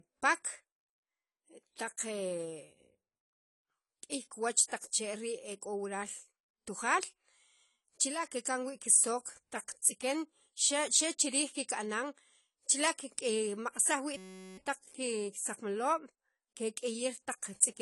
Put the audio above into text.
pak, taq k'iy kiwach taq chee' rii' e k'o wural tujaal, chila' kika'n wii' kisook taq tz'iken cher chiriij kikanan chila' kikmaqsaj wii' taq kisaqmaloob' kek'iyir taq tz'iken